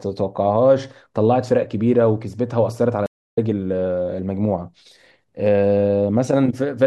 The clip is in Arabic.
تتوقعهاش طلعت فرق كبيرة وكسبتها وأثرت على نتائج ال- المجموعة. آه، مثلا ف- فرقة